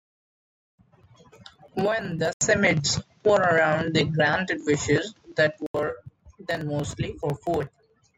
When the Psammeads were around they granted wishes that were then mostly for food.